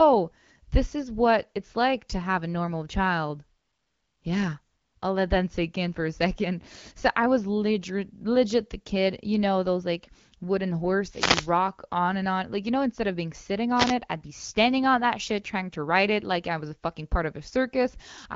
"Oh, this is what it's like to have a normal child." Yeah. I'll let that sink in for a second. So I was legit, legit the kid, you know, those like wooden horse that you rock on and on. Like, you know, instead of being sitting on it, I'd be standing on that shit trying to ride it like I was a fucking part of a circus. I